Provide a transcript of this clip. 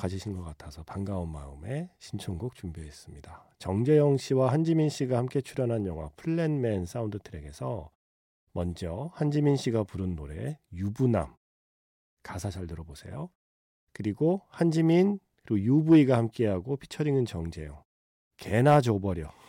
가지신 것 같아서 반가운 마음에 신청곡 준비했습니다. 정재영 씨와 한지민 씨가 함께 출연한 영화 플랜맨 사운드 트랙에서 먼저 한지민 씨가 부른 노래 유부남 가사 잘 들어보세요. 그리고 한지민 그리고 UV가 함께하고 피처링은 정재영 개나 줘버려